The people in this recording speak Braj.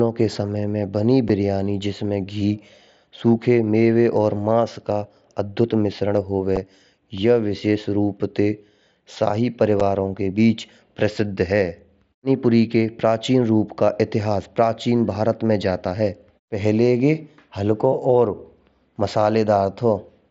लो के समय में बनी बिरयानी जिसमें घी, सुखे मेवे और माँस का अद्भुत मिश्रण होवे। यह विशेष रूप से शाही परिवारों के बीच प्रसिद्ध है। अपनी पूरी के प्राचीन रूप का इतिहास प्राचीन भारत में जाता है। पहले यह हल्कों और मसालेदार थो,